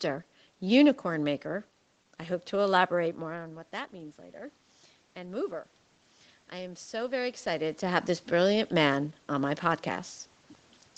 unicorn maker. I hope to elaborate more on what that means later, and mover. I am so very excited to have this brilliant man on my podcast.